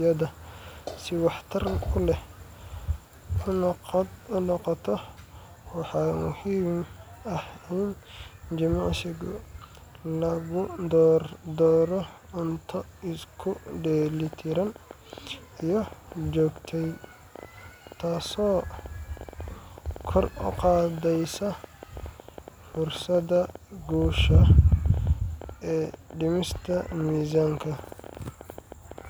Si waxtar u leh u noqoto, waxaa muhiim ah in jimicsiga lagu daro cunto isku dheelli tiran iyo joogteyn, taasoo kor u qaadaysa fursadda guusha ee dhimista miisaanka.